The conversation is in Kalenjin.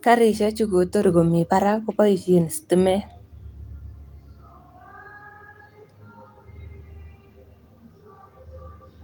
Karisiek chu kotorkomii parak koboisie stimet.